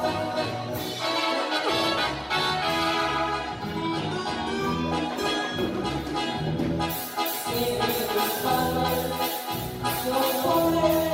so forever.